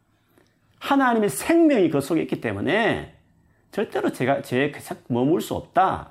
하나님의 생명이 그 속에 있기 때문에 절대로 제가 죄에 머물 수 없다.